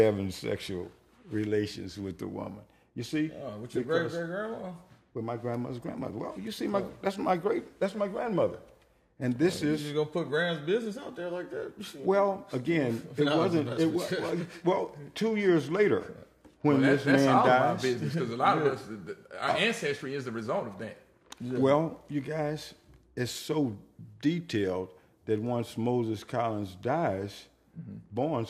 having sexual relations with the woman. You see? Oh, with your great great grandma? With my grandmother's grandmother. Well, you see, my that's my great that's my grandmother. And this is you gonna put grand's business out there like that. Well, again, it wasn't. It was, well, two years later, when well, that, this that's man all dies, business because a lot yeah. of us, our ancestry is the result of that. Yeah. Well, you guys, it's so detailed that once Moses Collins dies, mm -hmm. Barnes